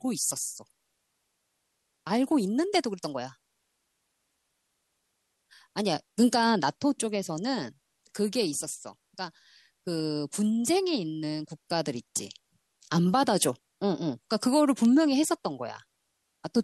있었어. 알고 있는데도 그랬던 거야. 아니야. 그러니까 나토 쪽에서는 그게 있었어. 그러니까 그 분쟁이 있는 국가들 있지. 안 받아줘. 응, 응. 그러니까 그거를 분명히 했었던 거야. 나토